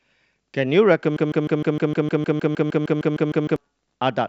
can you recommend Adat